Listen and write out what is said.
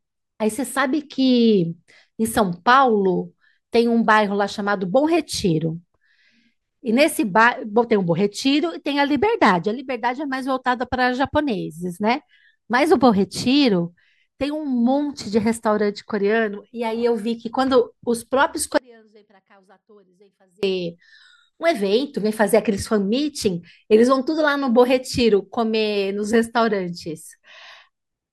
aí você sabe que em São Paulo tem um bairro lá chamado Bom Retiro. E nesse bairro tem o Bom Retiro e tem a Liberdade. A Liberdade é mais voltada para japoneses, né? Mas o Bom Retiro tem um monte de restaurante coreano. E aí eu vi que quando os próprios fazer um evento, vêm fazer aqueles fan meeting, eles vão tudo lá no Bom Retiro comer nos restaurantes.